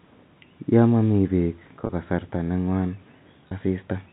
Ya mami peek ko kasarta ne ngwan asista